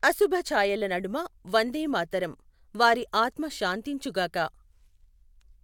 అశుభఛాయల నడుమ వందే మాతరం. వారి ఆత్మ శాంతించుగాక!